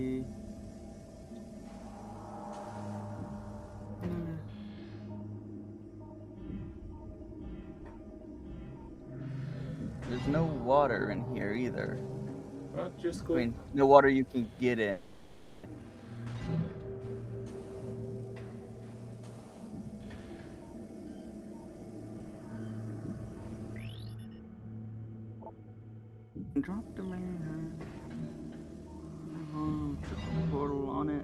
There's no water in here either. Well, just go. I mean, no water you can get in.